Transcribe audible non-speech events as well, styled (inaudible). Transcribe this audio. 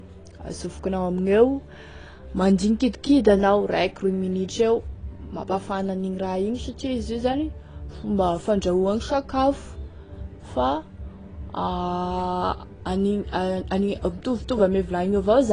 asofokinao amigneo, mandigny kidikidy anao raiky roa minitry eo, mampafana an'igny raha igny satria izy io zany fomba fandrahoagny sakafo fa (hesitation) anigny anigny mitovitovy ame vilagny io avao